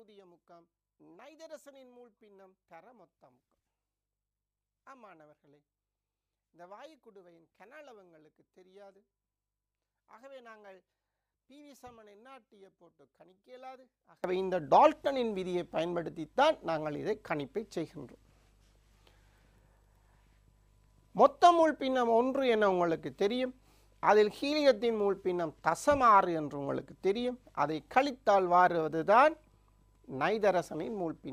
பௌதிய முக்கம் நைதரசனின் மூல் பின்னம் தர மொத்த முக்கம் ஆமாணவர்களே இந்த வாயுக்குடுவையின் கனளவங்களுக்கு தெரியாது ஆகவே நாங்கள் பி வி சமன் என்னாட்டியை போட்டு கணிக்க இயலாது ஆகவே இந்த டால்டனின் விதியை பயன்படுத்தித்தான் நாங்கள் இதை கணிப்பை செய்கின்றோம் மொத்த பின்னம் ஒன்று என உங்களுக்கு தெரியும் அதில் ஹீலியத்தின் மூல் பின்னம் தசமாறு என்று உங்களுக்கு தெரியும் அதை கழித்தால் வாருவதுதான் நைதரசனின் மூல்